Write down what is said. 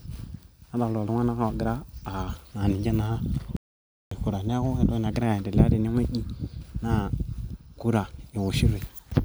nadolta iltung'anak ogira uh ninche naa awosh kura neeku ore entoki nagira aendelea tenewueji.